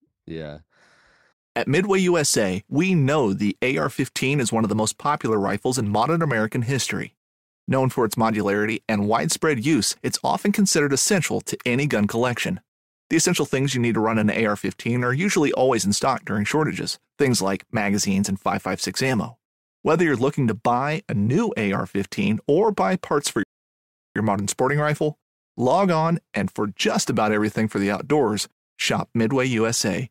Yeah. At Midway USA, we know the AR 15 is one of the most popular rifles in modern American history. Known for its modularity and widespread use, it's often considered essential to any gun collection. The essential things you need to run an AR 15 are usually always in stock during shortages, things like magazines and 5.56 ammo. Whether you're looking to buy a new AR 15 or buy parts for your modern sporting rifle, log on and for just about everything for the outdoors, shop MidwayUSA.com.